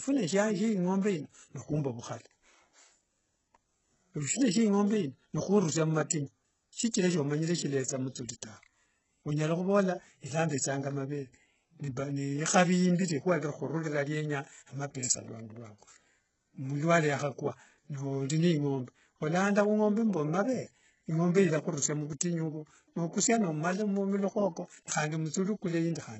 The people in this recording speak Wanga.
Eshifune shianze shie ingombe ino n khumba ovhukhala. shichira shomanyire shialetha muthuli tawe. Onyala khuvola yalembethanga amavere ikhavi imbii likhua likhurulira lienya amapesa vhwangu vhwangu. Mulwale yakhakwa noliningombe, walandira khungombe mbu amavere. Ingombe yalakhurusia mvutinyu ovo nokusia nomala mulukha okoo handi muthuli okula iindi